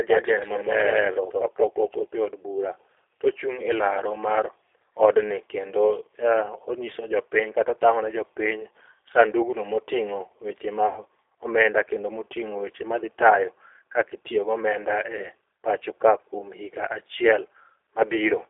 budgetne maber to ka pok ochopo e od bura, tochung' e laro mar odni kendo onyiso jopiny kata otang'o ne jopiny sandugno moting'o weche mag omenda kendo moting'o weche madhitayo kakitiyo go omenda pacho ka kuom higa achiel mabiro.